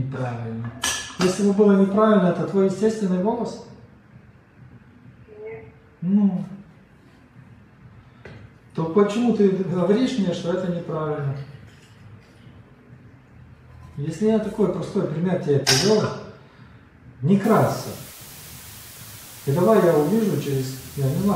неправильно. Если бы было неправильно, это твой естественный голос? Нет. Ну, то почему ты говоришь мне, что это неправильно? Если я такой простой пример тебе привел, не красься. И давай я увижу через, я не знаю,